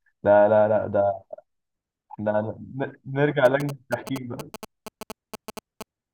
لا لا لا ده احنا ن- نرجع لجنة التحكيم بقى